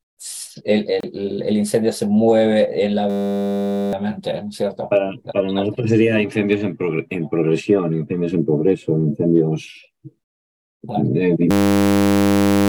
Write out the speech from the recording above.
el, incendio se mueve en la rápidamente, ¿no es cierto? Para, nosotros sería incendios en, progresión, incendios en progreso, incendios